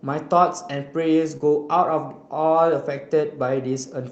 my thoughts and prayers go out of all affected by this